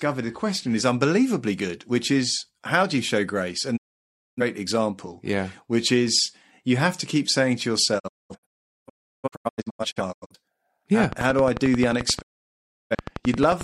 discovered, the question is unbelievably good, which is how do you show grace? And great example. Yeah. Which is you have to keep saying to yourself, how do I surprise my child? Yeah. How, how, do I do the unexpected? You'd love